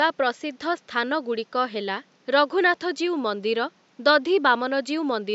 ପ୍ରସିଦ୍ଧ ସ୍ଥାନଗୁଡ଼ିକ ହେଲା ରଘୁନାଥଜୀଉ ମନ୍ଦିର, ଦଧିବାମନଜୀଉ ମନ୍ଦିର